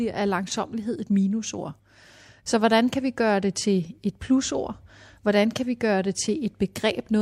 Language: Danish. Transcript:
er langsomlighed et minusord. Så hvordan kan vi gøre det til et plusord? Hvordan kan vi gøre det til et begreb, noget